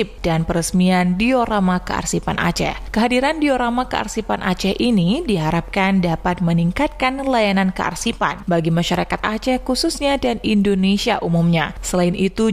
dan peresmian diorama kearsipan Aceh. Kehadiran diorama kearsipan Aceh ini diharapkan dapat meningkatkan layanan kearsipan kewajiban bagi masyarakat Aceh khususnya dan Indonesia umumnya. Selain itu